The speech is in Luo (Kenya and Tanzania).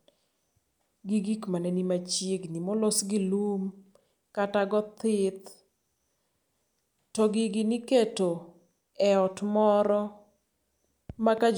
gigik maneni machiegni molos gi lum, kata gothith. To gigi niketo eot moro ma kaji